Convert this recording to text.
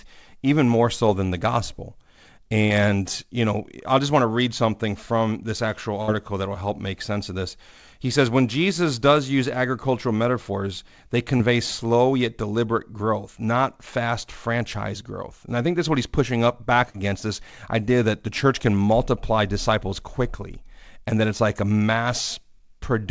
even more so than the gospel. And, you know, I just want to read something from this actual article that will help make sense of this. He says, when Jesus does use agricultural metaphors, they convey slow yet deliberate growth, not fast franchise growth. And I think that's what he's pushing up back against this idea that the church can multiply disciples quickly and that it's like a mass produced